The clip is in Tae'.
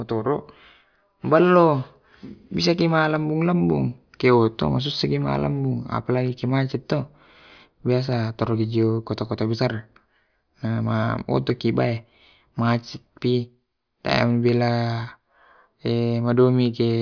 motor bisaki mallambung lambung, ke oto masusaki mallambung apalagi ko macet to. Apalagi ko kota-kota besar nhama moto ki bai macetpi, tea bela madumi ce